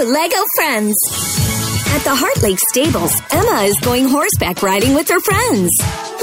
new Lego friends. At the Heartlake Stables, Emma is going horseback riding with her friends.